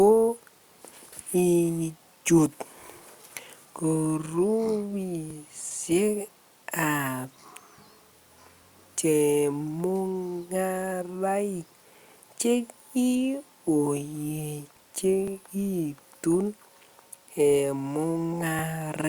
ko ichut kurubishekab chemungaraik che kikoyechekitun en mungaret